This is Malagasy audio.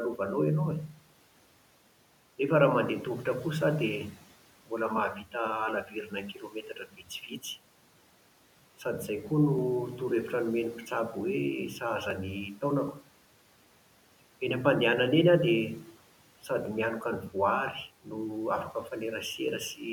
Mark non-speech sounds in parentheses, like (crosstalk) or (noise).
lalovanao ianao e. Nefa raha mandeha tongotra kosa aho dia (hesitation) mbola mahavita halavirana kilaometatra vitsivitsy. Sady izay koa no (hesitation) torohevitra noemn'ny mpitsabo hoe (hesitation) sahaza ny taonako. Eny am-pandehanana eny aho dia (hesitation) sady mianoka ny voary no (hesitation) afaka mifanerasera sy